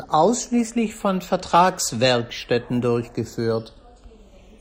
ausschließlich von Vertragswerkstätten durchgeführt.